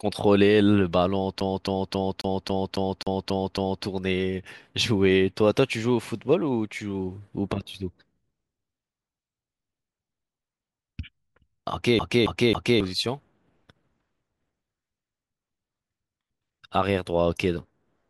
contrôler le ballon, tourner, jouer. Toi, toi, tu joues au football ou tu joues ou pas du tout? Ah, Ok, position? Arrière droit. Ok, donc